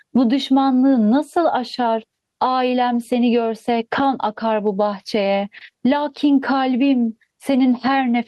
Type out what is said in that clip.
bu düşmanlığı nasıl aşar? Ailem seni görse kan akar bu bahçeye. Lakin kalbim senin her